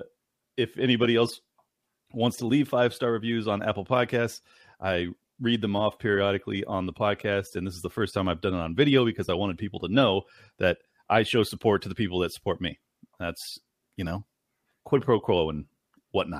if anybody else wants to leave five star reviews on Apple Podcasts, I read them off periodically on the podcast. And this is the first time I've done it on video because I wanted people to know that I show support to the people that support me. That's, you know, quid pro quo and whatnot.